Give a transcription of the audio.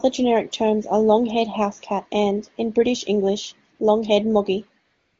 generic terms are long-haired house cat and, in British English, long-haired moggie.